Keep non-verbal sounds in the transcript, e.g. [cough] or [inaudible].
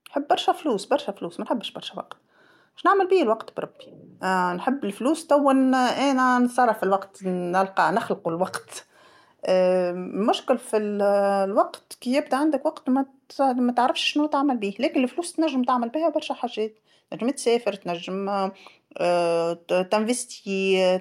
نحب برشا فلوس برشا فلوس ما نحبش برشا وقت، شنعمل بيه الوقت بربي، [hesitation] نحب الفلوس توا [hesitation] أنا نسرع في الوقت، نلقى نخلق الوقت، [hesitation] المشكل في ال- الوقت كي يبدا عندك وقت مات- ما تعرفش شنوا تعمل بيه، لكن الفلوس تنجم تعمل بيها برشا حاجات، تنجم تسافر تنجم [hesitation] ت- تانفاستيي